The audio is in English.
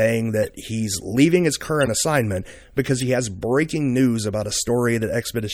saying that he's leaving his current assignment because he has breaking news about a story that Expedition